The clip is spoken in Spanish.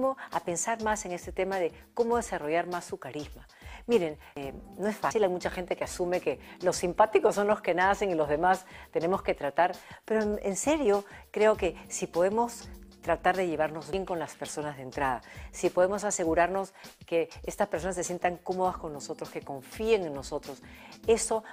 a pensar más en este tema de cómo desarrollar más su carisma. Miren, eh, no es fácil, hay mucha gente que asume que los simpáticos son los que nacen y los demás tenemos que tratar, pero en serio creo que si podemos tratar de llevarnos bien con las personas de entrada. Si podemos asegurarnos que estas personas se sientan cómodas con nosotros, que confíen en nosotros, eso